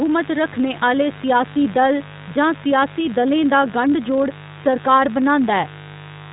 बहुमत रक्खने आह्‌‌‌ले सियासी दल जां सियासी दलें दा गंढ जोड़ सरकार बनांदा ऐ।